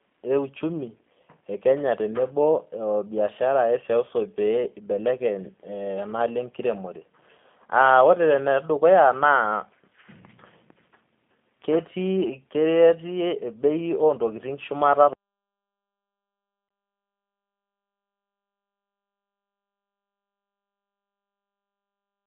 euchumu peibelekeny enalo enkiremore orw enedukuya na ketii bei ontokitin shumata